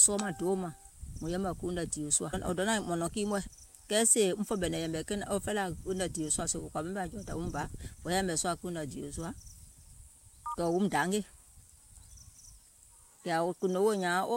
sɔɔ maŋ deèuŋ mȧŋ, mùŋ yɛmɛ̀ kiiuŋ nɛ dììò sùȧ, donȧŋ mɔ̀nɔ̀ŋ kii mɔ̀ɛ̀, kɛɛ sèè mùŋ fè ɓɛ̀nɛ̀ŋ yɛ̀mɛ̀ felaaȧ kiiuŋ nɛ̀ dììò sùȧ sèè wò kɔ̀ȧ yɛmɛ̀ jɔùŋ dàwium bà wò yaȧ yɛ̀mɛ̀ sùȧ kiiuŋ nɛ̀ dììò sùà, kɛ̀ wòum dangè, kɛ̀ ȧŋ kùùnò wòo nyȧȧŋ wo